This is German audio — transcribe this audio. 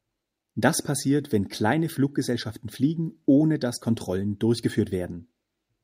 Das passiert, wenn kleine Fluggesellschaften fliegen, ohne dass Kontrollen durchgeführt werden.